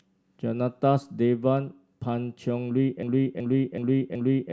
Janadas Devan Pan Cheng Lui